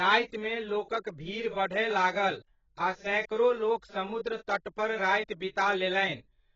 रातिमे लोकक भीड़ बढ़य लागल आ सैकड़ो लोक समुद्र तटपर राति बिता लेलनि